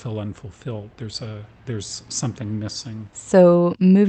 feel unfulfilled there's a there's something missing so moving